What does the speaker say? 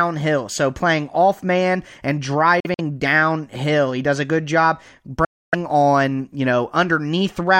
downhill, so playing off man and driving downhill. He does a good job breaking on, you know, underneath